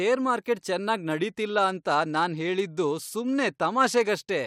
Share market ಚೆನ್ನಾಗ್ ನಡೀತಿಲ್ಲ ಅಂತ ನಾನ್ ಹೇಳಿದ್ದು ಸುಮ್ನೆ ತಮಾಷೆಗಷ್ಟೇ.